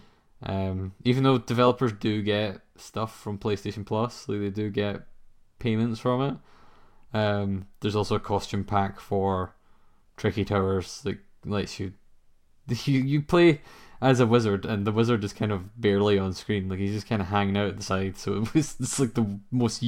Um, even though developers do get stuff from PlayStation Plus, like they do get payments from it. Um, there's also a costume pack for Tricky Towers that lets you you you play as a wizard, and the wizard is kind of barely on screen. Like he's just kind of hanging out at the side. So it was it's like the most